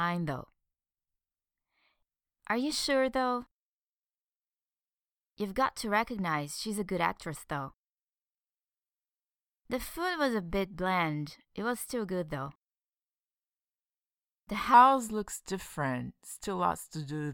mine though. Are you sure though? You've got to recognize she's a good actress though. The food was a bit bland, it was still good though. The house looks different, still lots to do